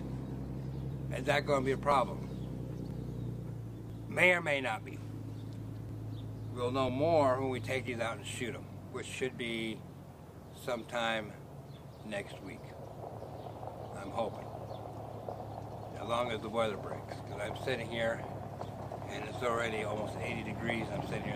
is that going to be a problem? May or may not be. We'll know more when we take these out and shoot them, which should be sometime next week. I'm hoping. As long as the weather breaks. Because I'm sitting here and it's already almost 80 degrees. I'm sitting here